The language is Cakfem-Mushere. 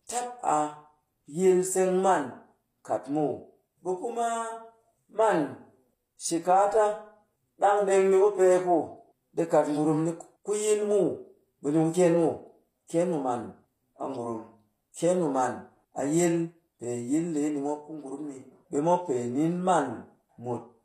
tap a yil seng man kat muw. Ɓe kuma man shi kaata, ɗang ɗeng niku pee ku ɗi kat ngurumdi ku yi muw, ɓe ni ku kyeen muw. Kyeen mu man, a ngurum; kyeen mu man, a yil. Pee yil ndeeni mop ku ngurum ni, ɓe mop pee nin man mut.